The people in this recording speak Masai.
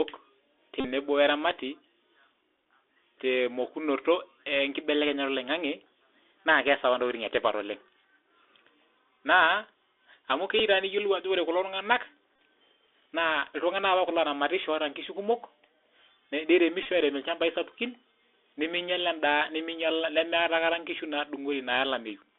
tenebo eramati temokunoto enkibelekenyeta oloing'ang'e naa keyas apa intokitin etipat oleng, naa mu keyeu taa niyiolou ajo kore kulo tunganak naa ltungana kulo apa ooramatisho oota inkishu kumok, neremisho airem ilchambai sapukin nemeinyali endaa nemeatae aikata inkishu naaya olameiyu.